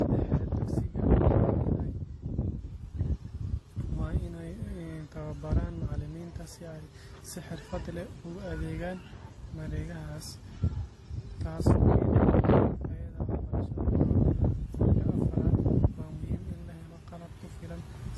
dugsiyada waa inay tababaraan macallimiinta si ay si xirfad leh ugu adeegaan mareegahaas, taasoo keeni karta in tayada waxbarashada korodho. Marka afraad, waa muhiim in la helo qalab ku filan